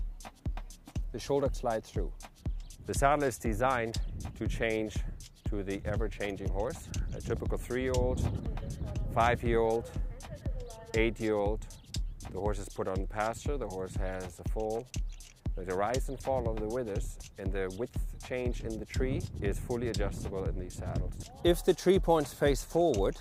the shoulder slides through. The saddle is designed to change to the ever-changing horse. A typical three-year-old, five-year-old, eight-year-old. The horse is put on pasture, the horse has a foal, the rise and fall of the withers and the width change in the tree is fully adjustable in these saddles. If the tree points face forward